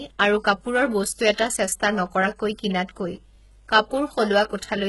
আৰু কাপোৰৰ বস্তু এটা চেষ্টা নকৰাকৈ কিনাতকৈ কাপোৰ সলোৱা কোঠালৈ